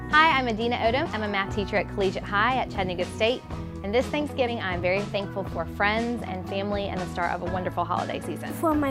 Hi, I'm Adina Odom. I'm a math teacher at Collegiate High at Chattanooga State. And this Thanksgiving, I'm very thankful for friends and family and the start of a wonderful holiday season. For my